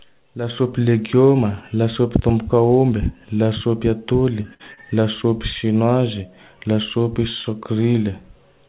Lasopy legioma, lasopy tombok'aombe, lasopy atoly, lasopy sinoazy, lasopy sôkrile.